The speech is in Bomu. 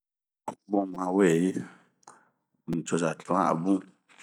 Bun maweyi, nucoza tuan abun,